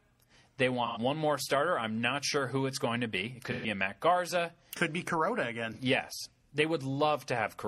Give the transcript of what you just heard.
They want one more starter. I'm not sure who it's going to be. It a Matt Garza. Could be Kuroda again. Yes. They would love to have